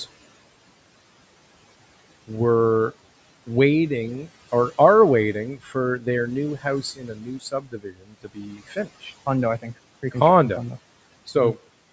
were waiting or are waiting for their new house in a new subdivision to be finished. Condo, I think. Condo. condo. So mm-hmm.